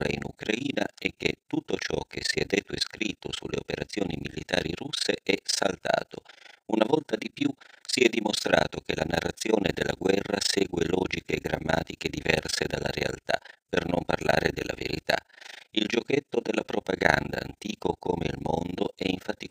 in Ucraina è che tutto ciò che si è detto e scritto sulle operazioni militari russe è saltato. Una volta di più si è dimostrato che la narrazione della guerra segue logiche e grammatiche diverse dalla realtà, per non parlare della verità. Il giochetto della propaganda, antico come il mondo, è infatti